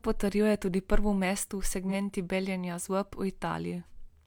potrjuje tudi prvo mesto v segmentu beljenja zob v Italiji.